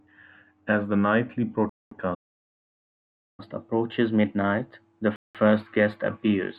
As the nightly broadcast approaches midnight, the first guest appears.